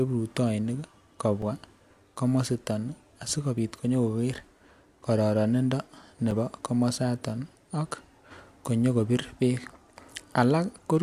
kiprutoinik kobwa komositon nii sikopit konyokokere kororonindo nebo komosto ak konyo kobir beek alak